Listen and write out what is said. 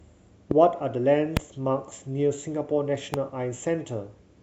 what are the lands marks near Singapore National Eye Centre